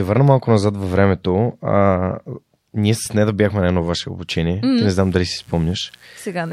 върна малко назад във времето. А, ние с нея да бяхме на едно ваше обучение. Mm-hmm. не знам дали си спомняш. Сега не.